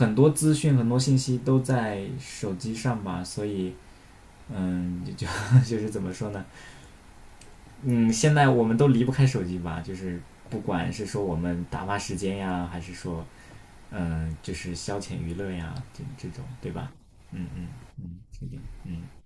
很多资讯、很多信息都在手机上吧，所以嗯，就就 是怎么说呢？嗯，现在我们都离不开手机吧，就是不管是说我们打发时间呀，还是说嗯，就是消遣娱乐呀，这这种对吧？嗯嗯嗯，确定，嗯，